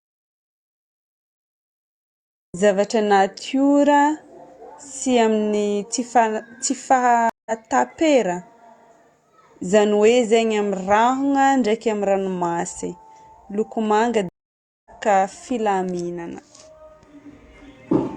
mampahatsiahy zavatra natiora sy amin'ny tsy fana- tsy fahatapera, izany hoe zegny amin'ny rahogna ndraiky amin'ny ranomasigny. Loko manga marika filamignana.